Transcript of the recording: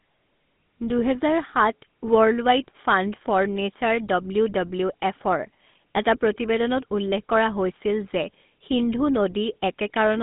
দুহেজাৰ সাত বৰ্ল্ডৱাইড fund for nature W W এফৰ এটা প্ৰতিবেদনত উল্লেখ কৰা হৈছিল যে সিন্ধু নদী একে কাৰণতে